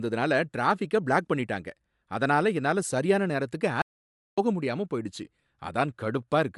இருந்ததுனால டிராபிக்க பிளாக் பண்ணிட்டாங்க, அதனால என்னால சரியான நேரத்துக்கு போக முடியாம போயிடுச்சு, அதான் கடுப்பா இருக்கு.